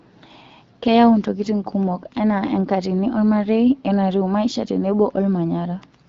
Keyau ntokitin kumok enaa enkatini olmarei, enatiu maisha tenebo olmanyara.